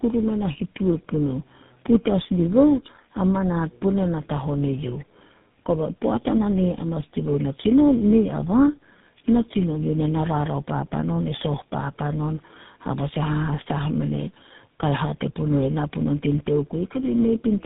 mena hitout punuh, put as dibouh a manat punai natahon e youh. Koba poat ana nee amanas dibouh natsinon, mei a bah, natsinon yu nen na rarao papan on, e soh panan on, habos e hahasah mene hate punuh e na punon tin tokui, kobe mei puin